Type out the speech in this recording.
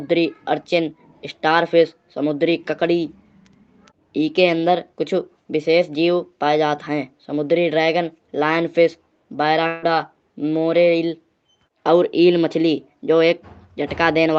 समुद्री urchin starfish समुद्री ककड़ी ईके अंदर कुछ विशेष जीव पाए जात है। समुद्री ड्रैगन लायनफिश बैराकुडा मोरयल और ईल मछली जउ एक झटका देन